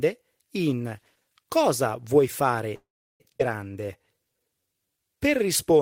in cosa vuoi fare grande per rispondere